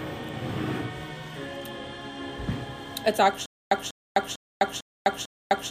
It's actually, good